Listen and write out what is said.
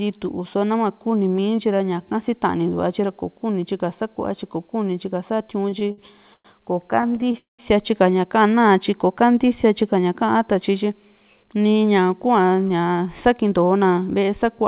nanantituso nahua kuni mi tyi ra ñaka sitanintua tyi ra ko kuni tyi ka sakua tyi kokuni tyi ka satiun tyi ko kantisía tyi ka ñaka na´a tyi ko kantisiá tyi ka ña ka ata tyi tyi ni ñakua hua sakintona ve´e sakua